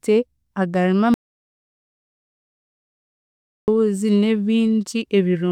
agarimu etangahuuzi n'ebingi ebirungo